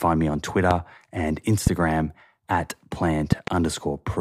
find me on Twitter and Instagram at plant underscore